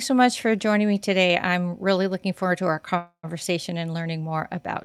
so much for joining me today. I'm really looking forward to our conversation and learning more about